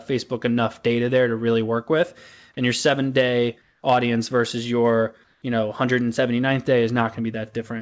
Facebook enough data there to really work with, and your seven day audience versus your you know 179th day is not going to be that different.